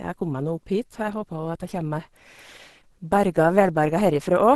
Ja, jeg kom meg nå opp hit, så jeg håper jo at jeg kjem meg berga velberga herifra òg.